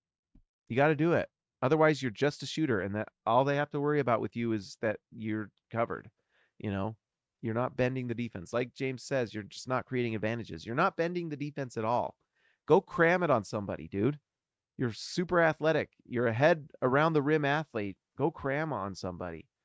you got to do it. Otherwise, you're just a shooter, and that all they have to worry about with you is that you're covered. You know, you're not bending the defense. Like James says, you're just not creating advantages. You're not bending the defense at all. Go cram it on somebody, dude. You're super athletic. You're a head around the rim athlete. Go cram on somebody,